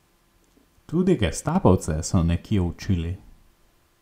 Tudi gestapovce so nekje učili.